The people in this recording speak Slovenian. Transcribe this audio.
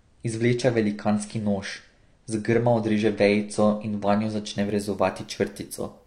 Izvleče velikanski nož, z grma odreže vejico in vanjo začne vrezovati črtico.